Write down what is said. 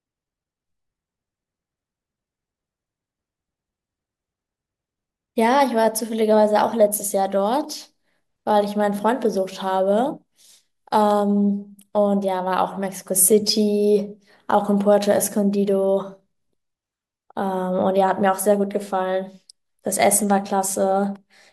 Ja, ich war zufälligerweise auch letztes Jahr dort, weil ich meinen Freund besucht habe. Ähm, und ja, war auch in Mexico City, auch in Puerto Escondido. Ähm, und ja, hat mir auch sehr gut gefallen. Das Essen war klasse,